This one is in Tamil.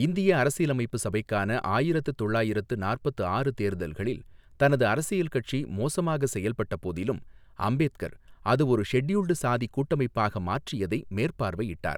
இந்திய அரசியலமைப்பு சபைக்கான ஆயிரத்து தொள்ளாயிரத்து நாற்பத்து ஆறு தேர்தல்களில் தனது அரசியல் கட்சி மோசமாக செயல்பட்ட போதிலும், அம்பேத்கர், அது ஒரு ஷெட்யூல்டு சாதி கூட்டமைப்பாக மாற்றியதை மேற்பார்வையிட்டார்.